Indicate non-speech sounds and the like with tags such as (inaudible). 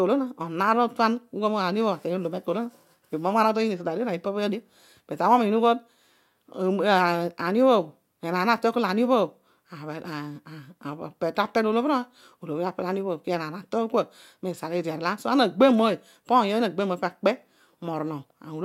na ōolo na. Aar lutuan kughol ami nolom erol toyiin esi olo na, ibum umaghanan toyiin esi nadio na. (unintelligible) But ami uniin ughol enaan na ato akol aniobhobh takpe molobhir oiny then olobhir ony takpe ma aniobhobh. (unintelligible) So anagbehh mooy, aniobhobh nagbebh mooy, aneghe morolan olobhir